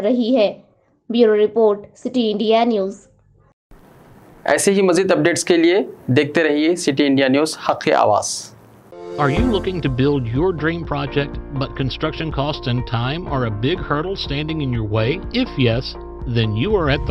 रही है bureau report city India news ऐसे ही मजीद अपडेट्स के लिए देखते रहिए सिटी इंडिया न्यूज़ हक आवाज़ Are you looking to build your dream project, but construction costs and time are a big hurdle standing in your way? If yes, then you are at